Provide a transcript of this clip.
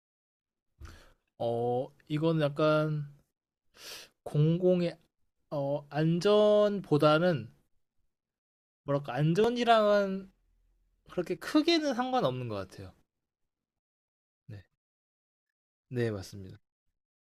어, 이건 약간 공공의 어, 안전보다는 뭐랄까 안전이랑은 그렇게 크게는 상관없는 것 같아요. 네, 네 맞습니다.